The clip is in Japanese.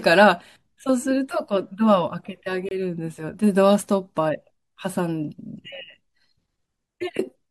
から、そうすると、こう、ドアを開けてあげるんですよ。で、ドアストッパー挟ん